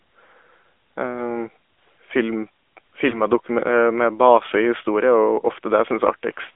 Film, filmer dokume med base i historie er jo ofte det jeg synes er artigst.